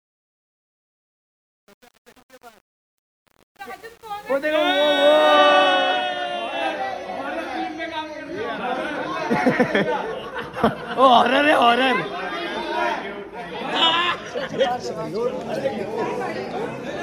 राजन के पास राजन कौन वो देखो वो वो हॉरर है हॉरर